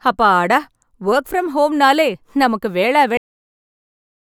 ஹப்பாடா work from home நாளே நமக்கு வேலா